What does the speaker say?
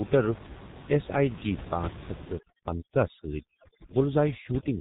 shooter ایس آیی جی پانژھ ہتھ تہٕ پنژہَ سۭتۍ بُلزآیی شوٗٹِنٛگ